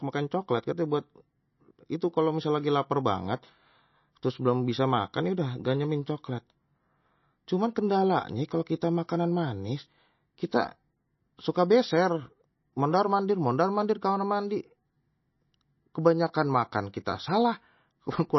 makan coklat kate buat itu kalau misal lagi lapar banget terus belum bisa makan ya udah ganyemin coklat, cuman kendalanye kalau kita makanan manis kita suka beser mondar mandir mondar mandir kamar mandi, kebanyakan makan kita salah